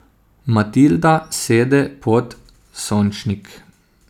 Matilda sede pod sončnik.